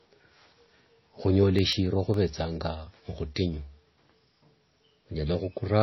khunyola shiro vivavitinyu onyala khuraka